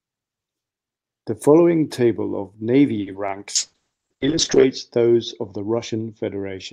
The following table of navy ranks illustrates those of the Russian Federation.